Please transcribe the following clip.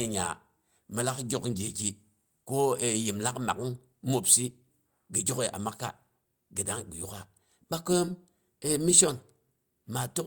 nyiya mi lak gyok ge ki, ko e yihm lak magh mwopsi mi gyokhai a makka ghi dang ghi yugha. ɓakaiyom e mission ma tok